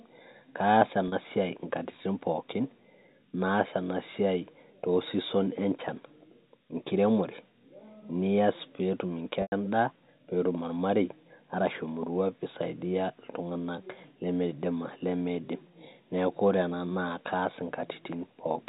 kaas ena siai inkatitin pookin naas ena siai too season enchan enkiremore niyas peetum inkera endaa peetum ormarei arashu emurua pi saidia iltung'anak lemeidim neeku ore ena naa kas inkatitin pookin